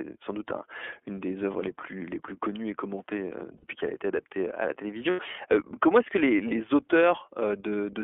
sans doute une des œuvres les plus, les plus connues et commentées depuis qu'elle a été adaptée à la télévision. comment est-ce que les, les auteurs de, de,